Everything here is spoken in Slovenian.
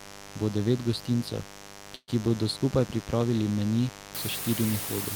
bo devet gostincev, ki bodo skupaj pripravili meni s štirimi hodi.